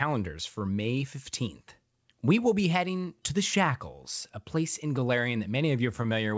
calendars for May 15th we will be heading to the Shackles, a place in Golarion that many of you are familiar